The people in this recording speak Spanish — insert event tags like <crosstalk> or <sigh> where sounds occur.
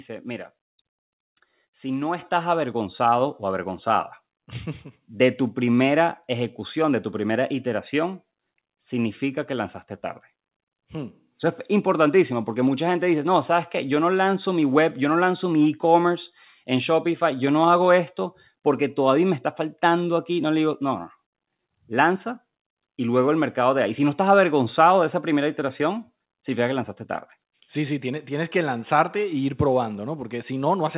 dice, mira, si no estás avergonzado o avergonzada <laughs> de tu primera ejecución, de tu primera iteración, significa que lanzaste tarde. Hmm. Eso es importantísimo porque mucha gente dice, no, ¿sabes qué? Yo no lanzo mi web, yo no lanzo mi e-commerce en Shopify, yo no hago esto porque todavía me está faltando aquí. No le digo, no, no. Lanza y luego el mercado de ahí. Si no estás avergonzado de esa primera iteración, significa que lanzaste tarde. Sí, sí, tienes que lanzarte y e ir probando, ¿no? Porque si no, no haces